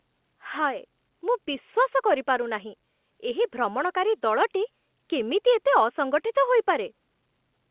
ହାୟ! ମୁଁ ବିଶ୍ୱାସ କରିପାରୁନାହିଁ ଏହି ଭ୍ରମଣକାରୀ ଦଳଟି କେମିତି ଏତେ ଅସଙ୍ଗଠିତ ହୋଇପାରେ!